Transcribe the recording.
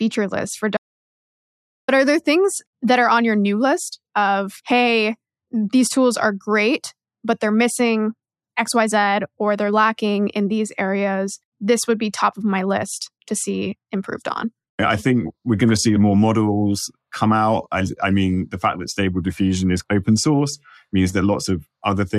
feature list for DALL-E are there things that are on your new list of, hey, these tools are great, but they're missing XYZ or they're lacking in these areas this would be top of my list to see improved on. I think we're going to see more models come out. I, I, mean, the fact that Stable Diffusion is open source means that lots of other